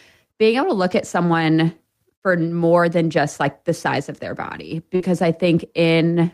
being able to look at someone for more than just like the size of their body. Because I think in,